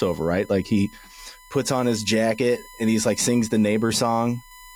right? Like he puts on his jacket and he's like sings the neighbor song,